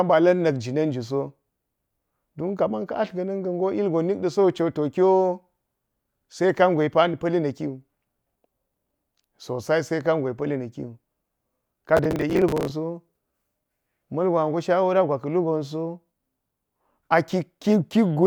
mbala̱n na̱k jinin wu so. dun kaman ka̱ atl ga̱ na̱n gango de kumde ilgon mikɗa sogo to kyo se kangwe sa pa̱li na̱kiwu – sosai se kangwe sa̱ pa̱li na̱ kiwu, ka da̱n de ilgon so ma̱lgon a go shawara gwe ka̱ lu gon soi a kik-kik gu